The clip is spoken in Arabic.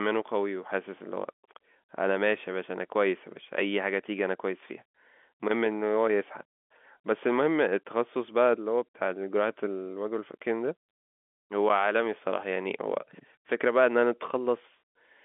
ايمانه قوي وحاسس اللي هو انا ماشي يا باشا انا كويس يا باشا اي حاجة تيجي انا كويس فيها المهم ان هو يسعى بس المهم التخصص بقى اللي هو بتاع جراحة الوجه والفكين ده هو عالمي الصراحة يعني هو الفكرة بقى ان انا اتخلص